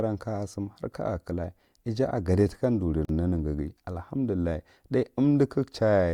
a sim ka a khla ija a gadi tika ɗurira neneghi allahandullah thay umdi ka chayaye